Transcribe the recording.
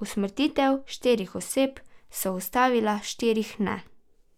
Usmrtitev štirih oseb so ustavila, štirih ne.